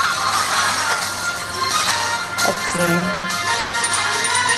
Okay.